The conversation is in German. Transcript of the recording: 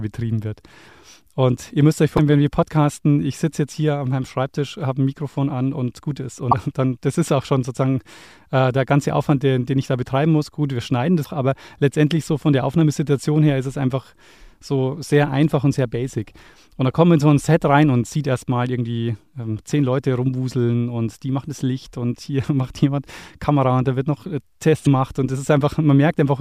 betrieben wird. Und ihr müsst euch vorstellen, wenn wir podcasten, ich sitze jetzt hier an meinem Schreibtisch, habe ein Mikrofon an und gut ist. Und äh, dann, das ist auch schon sozusagen äh, der ganze Aufwand, den, den ich da betreiben muss. Gut, wir schneiden das noch, aber letztendlich so von der Aufnahmesituation her ist es einfach so sehr einfach und sehr basic. Und da kommt man in so ein Set rein und sieht erstmal irgendwie ähm, zehn Leute rumwuseln und die machen das Licht und hier macht jemand Kamera und da wird noch äh, Tests gemacht und das ist einfach, man merkt einfach,